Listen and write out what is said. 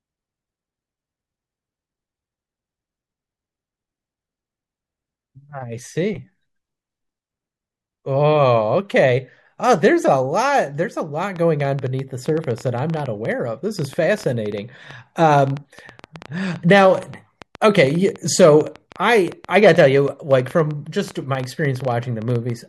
I see. Oh, okay. Oh, there's a lot, there's a lot going on beneath the surface that I'm not aware of. This is fascinating. Um, now, okay, y- so I I gotta tell you, like from just my experience watching the movies,